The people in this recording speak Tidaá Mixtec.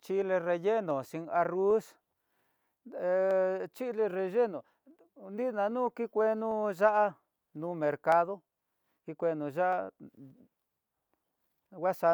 chile relleno xhin arroz, chile relleno ninañu kikueno ya'á, no mercado kikueno ya'á nguaxano